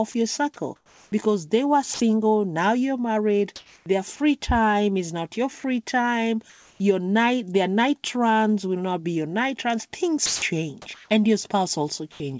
off your circle because they were single. Now you're married. Their free time is not your free time. Your night, their night runs will not be your night runs. Things change and your spouse also changes.